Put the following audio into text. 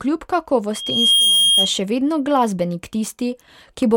kljub kakovosti instrumenta še vedno glasbenik tisti, ki bo